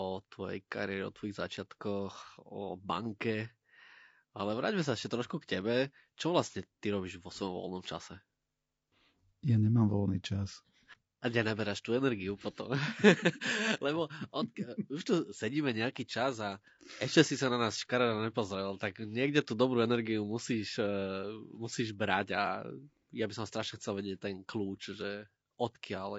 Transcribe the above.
o tvojej kariére, o tvojich začiatkoch, o banke, ale vráťme sa ešte trošku k tebe. Čo vlastne ty robíš vo svojom voľnom čase? Ja nemám voľný čas. A kde naberáš tú energiu potom. Lebo od, už tu sedíme nejaký čas a ešte si sa na nás škarada nepozrel, tak niekde tú dobrú energiu musíš, uh, musíš brať a ja by som strašne chcel vedieť ten kľúč, že odkiaľ